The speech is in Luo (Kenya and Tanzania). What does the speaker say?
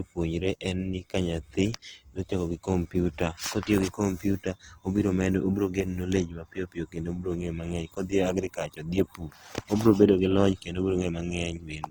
jopuonjre en ni ka nyathi dwa chako gi computer. Kotiyo gi computer, obiro medo obiro gain knowledge mapiyopiyo kendo obiro ng'eyo mangeny. Kodhiye agriculture odhie pur, obiro bedo gi lony kendo obiro ng'eyo mang'eny bende.